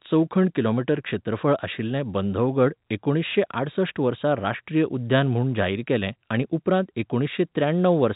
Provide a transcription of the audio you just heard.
चौखण kilometre क्षेत्रफळ आशिल्लें बंधवगड एकुणीसशें आडसश्ट वर्सा राश्ट्रीय उद्यान म्हूण जाहीर केलें आनी उपरांत एकुणीसशें त्र्याण्णव वर्सा